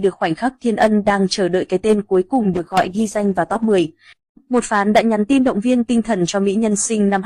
được khoảnh khắc Thiên Ân đang chờ đợi cái tên cuối cùng được gọi ghi danh vào top 10. Một fan đã nhắn tin động viên tinh thần cho Mỹ Nhân Sinh năm